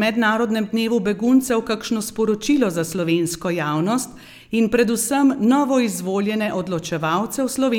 mednarodnem dnevu beguncev kakšno sporočilo za slovensko javnost in predvsem novoizvoljene odločevalce v